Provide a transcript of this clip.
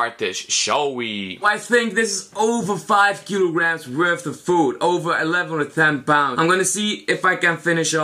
this, shall we? I think this is over 5 kilograms worth of food, over 11 or 10 pounds. I'm gonna see if I can finish